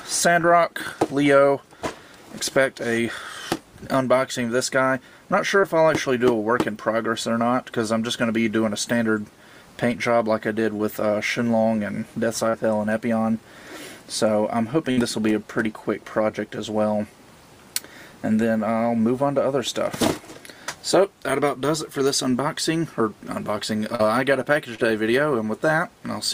Sandrock, Leo, expect a unboxing this guy. I'm not sure if I'll actually do a work in progress or not because I'm just going to be doing a standard paint job like I did with uh, Shenlong and Death Scythe and Epyon. So I'm hoping this will be a pretty quick project as well. And then I'll move on to other stuff. So that about does it for this unboxing, or unboxing, uh, I got a package day video, and with that, I'll see